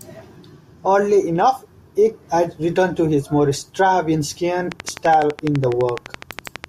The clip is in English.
Oddly enough, Egk had returned to his more Stravinskian style in the work.